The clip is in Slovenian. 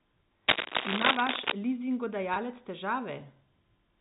Ima vaš lizingodajalec težave?